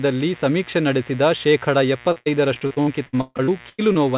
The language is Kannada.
ಸಮೀಕ್ಷೆ ನಡೆಸಿದ ಶೇಖಡ ಎಪ್ಪತ್ತೈದರಷ್ಟು ಸೋಂಕಿತ ಮಕ್ಕಳು ಕೀಲು ನೋವನ್ನು